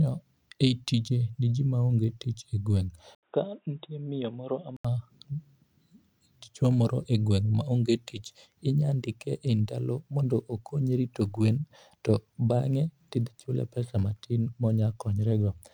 e tije ne jii maonge tich e gweng. Ka nitie miyo moro ama dichuo moro e gweng maonge tich inya ndike e ndalo mondo okonyi rito gwen bange to ichule pesa matin ma onyalo ritore go.